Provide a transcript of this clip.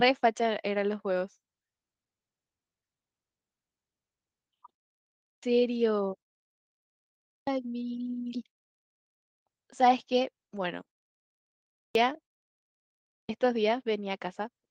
re facha eran los juegos. serio, de mil. ¿sabes qué? Bueno, día, estos días venía a casa